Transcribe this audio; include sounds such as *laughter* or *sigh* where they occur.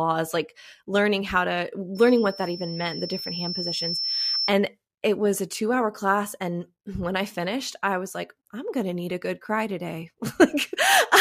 like learning how to learning what that even meant, the different hand positions. And it was a 2-hour class and *laughs* when I finished, I was like, I'm going to need a good cry today. *laughs* like I